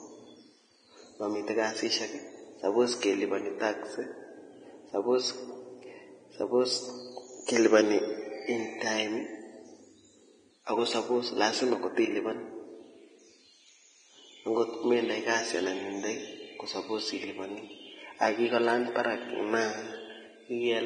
momiten kasisiek kii suppose keliponi tax suppose suppose keliponi en time Ako suppose lasima kotilipan akot kometindoi kasi anan itindoi ko suppose siliponi ak kikolany barak maa kikelany